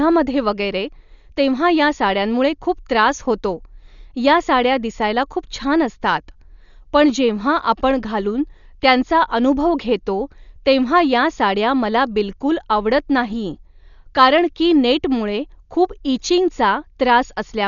उन्हामध्ये वगैरे तेव्हा या साड्यांमुळे खूप त्रास होतो या साड्या दिसायला खूप छान असतात पण जेव्हा आपण घालून त्यांचा अनुभव घेतो तेव्हा या साड्या मला बिलकुल आवडत नाही कारण की नेटमुळे खूप इचिंगचा त्रास